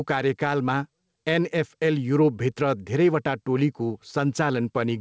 कार्यकालमा एनएफएल युरोपभित्र धेरैवटा टोलीको सञ्चालन पनि